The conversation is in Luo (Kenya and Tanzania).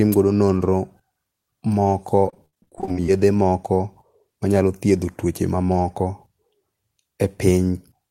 godo nonro moko kuom yedhe moko manyalo thiedho tuoche mamoko e piny